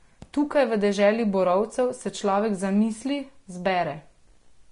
Tukaj, v deželi borovcev, se človek zamisli, zbere.